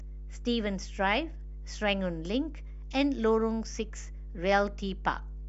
Stevens Drive Serangoon Link and Lorong Six Realty Park